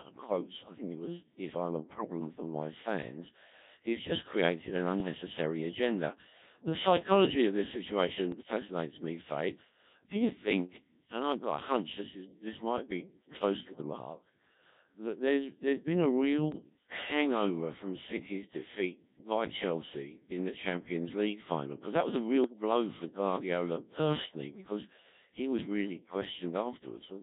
uh, quotes. I think it was if I'm a problem for my fans, he's just created an unnecessary agenda. The psychology of this situation fascinates me, Faye. Do you think? And I've got a hunch this is this might be close to the mark. That there's there's been a real hangover from City's defeat by Chelsea in the Champions League final because that was a real blow for Guardiola personally because he was really questioned afterwards, wasn't